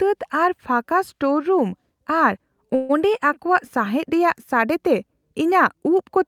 ᱟᱨ ᱯᱷᱟᱠᱟ store room ᱟᱨ ᱚᱸᱰᱮ ᱚᱠᱚᱭᱟᱜ ᱥᱟᱸᱦᱮᱫ ᱨᱮᱭᱟᱜ ᱥᱟᱰᱮᱛᱮ ᱤᱧᱟᱹᱜ ᱩᱯᱽ ᱠᱚ